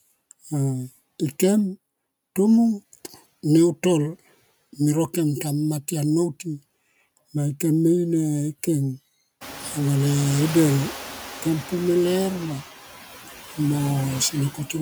ah ike tomung ne utol me rokem ta ma ti a nou ti. Ke me in e keng aunga le del kem pu me ler ma mo sona kotoro